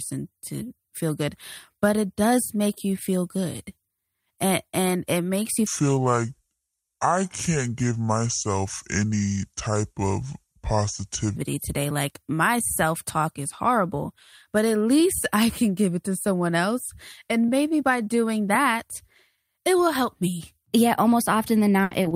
person to feel good, but it does make you feel good. And and it makes you feel like I can't give myself any type of positivity today. Like my self talk is horrible, but at least I can give it to someone else. And maybe by doing that, it will help me. Yeah, almost often than not, it will help you. It